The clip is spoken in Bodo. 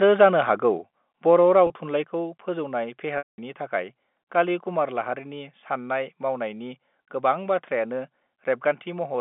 जानो हागौ बर राव थुनलाइखौ फोजौनाय फेहेरनायनि थाखाय काली कुमार लाहारीनि साननाय मावनायनि गोबां बाथ्रायानो रेबगान्थि महरै